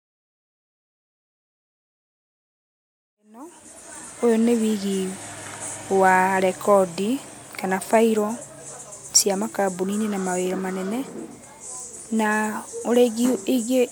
nĩgwokire maũndũ ma bata thĩiniĩ wa mĩtũrĩre ĩno. Ũyũ nĩ wĩigi wa rekondi kana failũ cia makambũni-inĩ na mawĩra manene, na ũrĩa